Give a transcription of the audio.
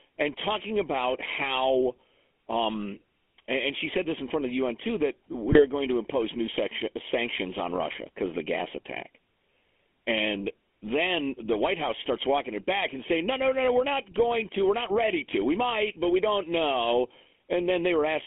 and talking about how, um, and she said this in front of the UN too, that we're going to impose new section, sanctions on Russia because of the gas attack. And then the White House starts walking it back and saying, no, no, no, no, we're not going to, we're not ready to. We might, but we don't know. And then they were asked